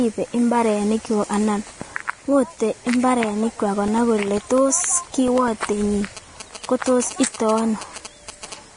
koriben imbarenik kwak anan ngote imbarenik kwa konai kole tos kiwotenyin kotos ite ono